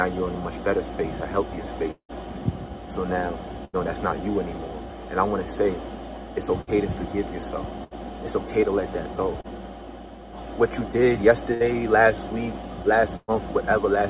now you're in a much better space, a healthier space. So now, no, that's not you anymore. And I want to say, it's okay to forgive yourself. It's okay to let that go. What you did yesterday, last week, last month, whatever, last